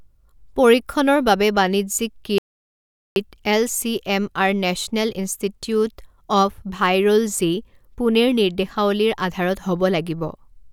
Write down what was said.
পৰীক্ষণৰ বাবে বাণিজ্যিক kit L C M R national institute of virology, পুনেৰ নিৰ্দেশাৱলীৰ আধাৰত হ'ব লাগিব।